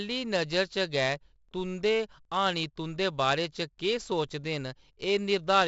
नजर च गै तुंʼदे हानी तुंʼदे बारे च केह्‌‌ सोचदे न एह्‌‌ निर्धारित